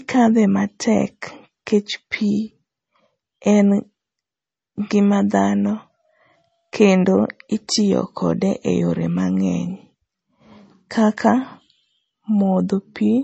gikadho e matek nikech pi en ngima dhano kendo itiyo kode eyore mang'eny kaka modho pi,